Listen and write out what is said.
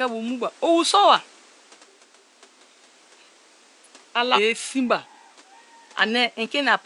bu mu ba owarowa alawo simeye simba ane inke ina